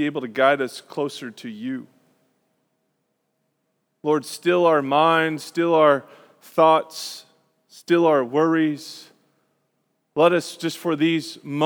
able to guide us closer to you. Lord, still our minds, still our thoughts, still our worries. Let us just for these